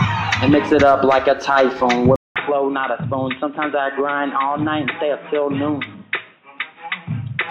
And mix it up like a typhoon with my flow, not a spoon. Sometimes I grind all night and stay up till noon.